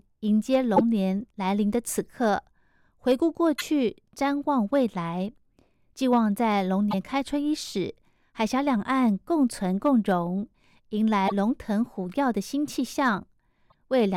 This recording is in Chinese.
迎接龙年来临的此刻。回顾过去，瞻望未来，寄望在龙年开春伊始，海峡两岸共存共荣，迎来龙腾虎跃的新气象，为两